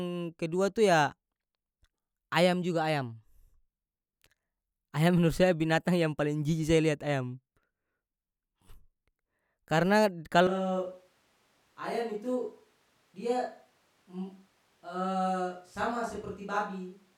yang kedua itu ya ayam juga ayam- ayam menurut saya binatang yang paling jiji saya liat ayam karena kalo ayam itu dia sama seperti babi